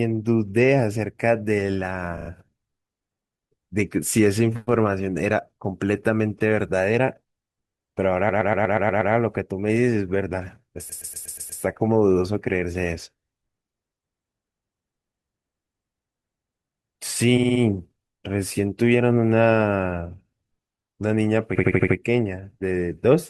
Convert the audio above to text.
dudé acerca de la de que si esa información era completamente verdadera, pero ahora lo que tú me dices es verdad. Está como dudoso creerse eso. Sí, recién tuvieron una, una niña pequeña de dos,